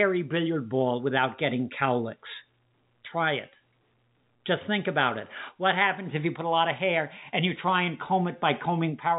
hairy billiard ball without getting cowlicks. Try it. Just think about it. What happens if you put a lot of hair and you try and comb it by combing